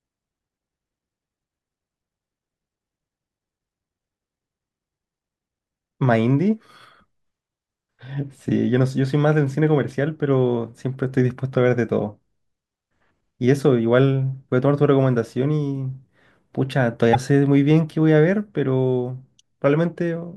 ¿Más indie? Sí, yo, no, soy- yo soy más del cine comercial, pero siempre estoy dispuesto a ver de todo. Y eso, igual voy a tomar tu recomendación y, pucha, todavía no sé muy bien qué voy a ver, pero probablemente, o-